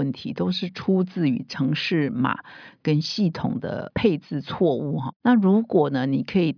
问题都是出自于城市码跟系统的配置错误哈。那如果呢，你可以